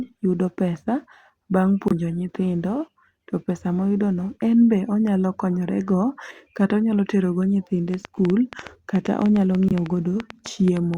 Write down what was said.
yudo pesa bang' puonjo nyithindo to pesa moyudono en be onyalo konyore go kata onyalo tero go nyithinde skul kata onyalo nyiewo godo chiemo.